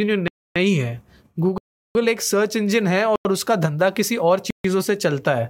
नहीं है गूगल एक सर्च इंजन है और उसका धंधा किसी और चीज़ों से चलता है